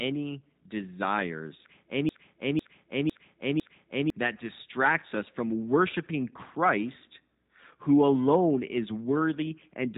any desires, any that distracts us from worshiping Christ, who alone is worthy and